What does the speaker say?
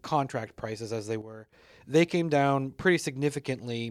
contract prices as they were. They came down pretty significantly